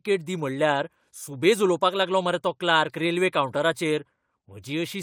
Ticket दी म्हटल्यार सुबेज उलोवपाक लागलो मरे तो क्लार्क रेल्वे कावंटाराचेर. म्हजी अशी